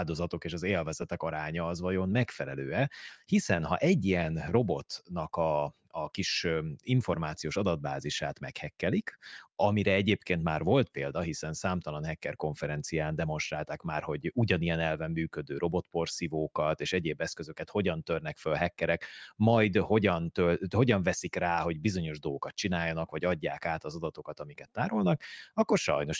áldozatok és az élvezetek aránya az vajon megfelelő-e, hiszen ha egy ilyen robotnak a a kis információs adatbázisát meghekkelik, amire egyébként már volt példa, hiszen számtalan hacker konferencián demonstrálták már, hogy ugyanilyen elven működő robotporszívókat és egyéb eszközöket hogyan törnek föl hackerek, majd hogyan, tör, hogyan veszik rá, hogy bizonyos dolgokat csináljanak, vagy adják át az adatokat, amiket tárolnak, akkor sajnos